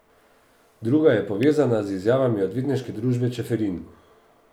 Druga je povezana z izjavami Odvetniške družbe Čeferin.